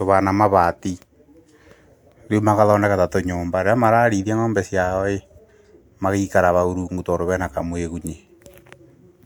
tũbaana mavati rĩu magathondeka ta tũnyũmba na no mararĩthia ngombe ciao-ĩ magaikara bau rungu, tondũ hena mũĩgunyi.